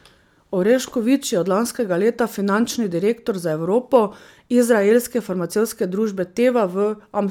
Orešković je od lanskega leta finančni direktor za Evropo izraelske farmacevtske družbe Teva v